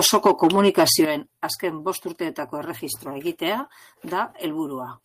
osoko komunikazioen azken bost urteetako erregistroa egitea da helburua.